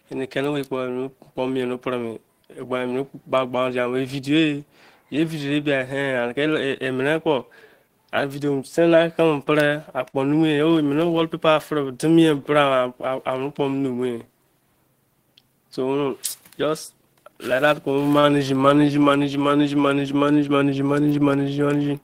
emene kpo ufe-o emene wall-papa fre dein mie. aru kpo mumu